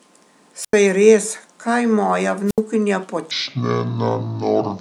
Saj res, kaj moja vnukinja počne na